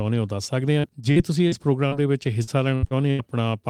ਚਾਹੁੰਦੇ ਹੋ ਦੱਸ ਸਕਦੇ ਆ ਜੇ ਤੁਸੀਂ ਇਸ ਪ੍ਰੋਗਰਾਮ ਦੇ ਵਿੱਚ ਹਿੱਸਾ ਲੈਣਾ ਚਾਹੁੰਦੇ ਆ ਆਪਣਾ